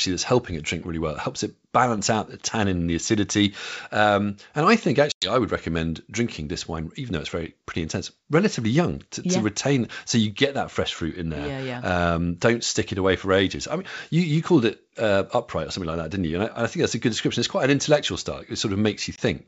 that's helping it drink really well. It helps it balance out the tannin and the acidity. Um, and I think actually I would recommend drinking this wine, even though it's very pretty intense, relatively young to, yeah. to retain. So you get that fresh fruit in there. Yeah, yeah. Um, don't stick it away for ages. I mean, you, you called it uh, upright or something like that, didn't you? And I, I, think that's a good description. It's quite an intellectual style. It sort of makes you think,